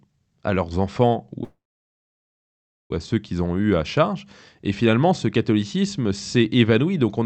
à leurs enfants ou à ceux qu'ils ont eu à charge. Et finalement, ce catholicisme s'est évanoui. Donc, on